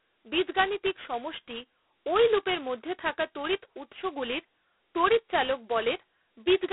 বীজগাণিতিক সমষ্টি ওই লুপের মধ্যে থাকা তড়িৎ উৎসগুলির তড়িৎচালক বলের